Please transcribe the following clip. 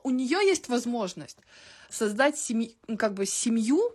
у нее есть возможность создать семь как бы семью